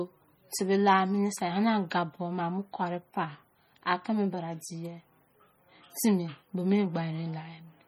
tibi la mini se, ini angabuo ma mo kori pa. A kimi bra digha timi bo mi mobai erein la emi.